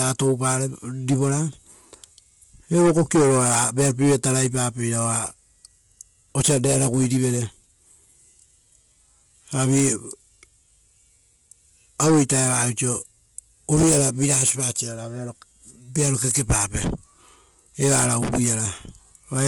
oritoo pasa raa rearo kekepape. Evara urui ara